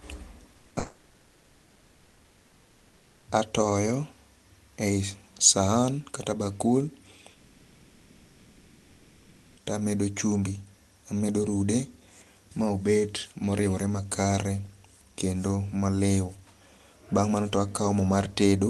atoyo e yi sahan kata bakul. to amedo chumbi. Amedo rude ma obet moriwore makare kendo malew. Bang' mano to akaw mo mar tedo